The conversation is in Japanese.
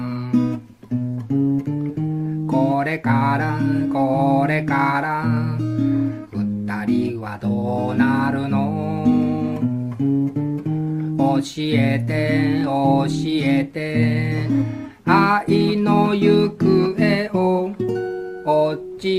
これからこれから二人はどうなるの教えて教えて愛の行方をおじ